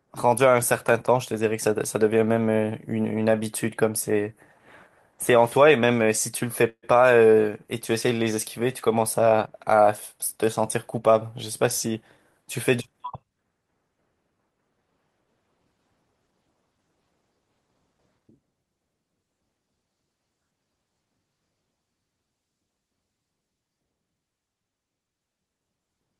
rendu à un certain temps, je te dirais que ça, de- ça devient même euh, une, une habitude comme c'est c'est en toi. Et même euh, si tu le fais pas euh, et tu essayes de les esquiver, tu commences à, à f- te sentir coupable. Je sais pas si tu fais du...